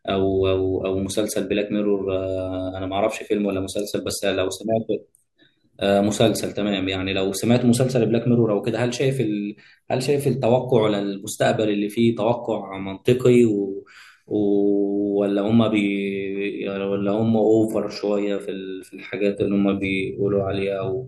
او او او مسلسل بلاك ميرور آه، انا ما اعرفش فيلم ولا مسلسل بس لو سمعت آه، مسلسل تمام يعني لو سمعت مسلسل بلاك ميرور او كده هل شايف ال... هل شايف التوقع للمستقبل اللي فيه توقع منطقي و... و... ولا هم بي... يعني ولا هم اوفر شوية في ال- في الحاجات اللي هم بيقولوا عليها او